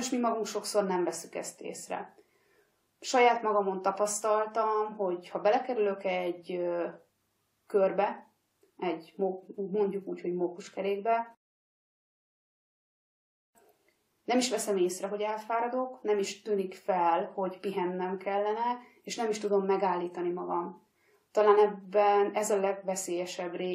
mi magunk sokszor nem veszük ezt észre. Saját magamon tapasztaltam, hogy ha belekerülök egy körbe, egy mondjuk úgy, hogy mókuskerékbe, nem is veszem észre, hogy elfáradok, nem is tűnik fel, hogy pihennem kellene, és nem is tudom megállítani magam. Talán ebben ez a legveszélyesebb